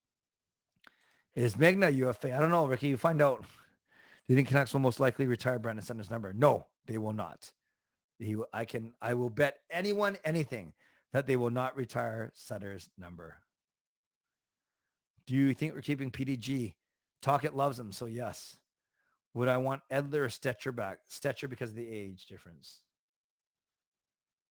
Is Magna UFA? I don't know, Ricky. You find out. Do you think Canucks will most likely retire Brandon Sutter's number? No, they will not. He, I can, I will bet anyone anything that they will not retire Sutter's number. Do you think we're keeping PDG? Tocchet loves him, so yes. Would I want Edler or Stecher back? Stecher because of the age difference.